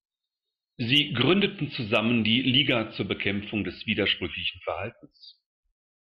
Sie gründeten zusammen die "Liga zur Bekämpfung des widersprüchlichen Verhaltens.